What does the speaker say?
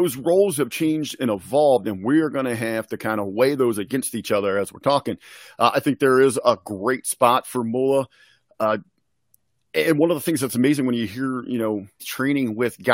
those roles have changed and evolved, and we are going to have to kind of weigh those against each other as we're talking. Uh, I think there is a great spot for Moolah. Uh, and one of the things that's amazing when you hear, you know, training with